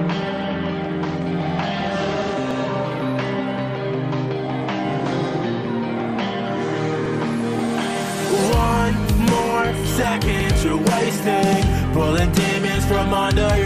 seconds you're wasting Pulling demons from under